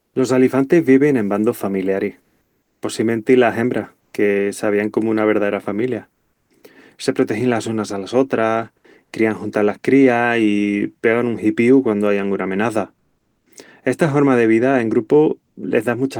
Los alifantis vivin en bandus familiaris, possimenti las hembras, que "s'avian" comu una verdaera familia. "Se protegin" las unas alas otras, crían juntas las crías i pegan un hipíu quandu ai anguna amenaza. Esta horma de vida en grupu les da mucha